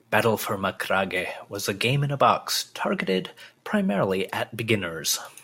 "Battle for Macragge" was a 'game in a box', targeted primarily at beginners.